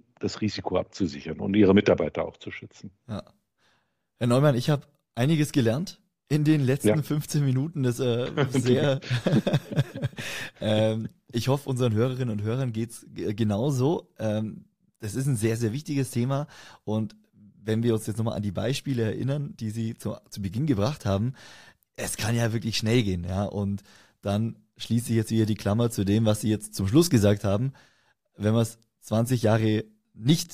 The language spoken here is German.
das Risiko abzusichern und ihre Mitarbeiter auch zu schützen. Ja. Herr Neumann, ich habe einiges gelernt in den letzten ja. 15 Minuten. Das äh, sehr. ähm, ich hoffe, unseren Hörerinnen und Hörern geht es äh, genauso. Ähm, das ist ein sehr, sehr wichtiges Thema. Und wenn wir uns jetzt nochmal an die Beispiele erinnern, die Sie zu, zu Beginn gebracht haben, es kann ja wirklich schnell gehen. Ja? Und dann schließe ich jetzt wieder die Klammer zu dem, was Sie jetzt zum Schluss gesagt haben. Wenn man es 20 Jahre nicht